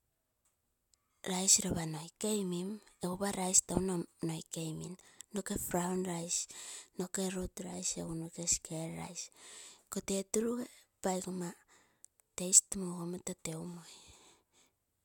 Rice ropa noike mim, egu ropa rice touno noikei mim, noke brown rice, roots rice, egu noke. Skel rice, tee turuge paigoma taste turuge mugomoto teumooi,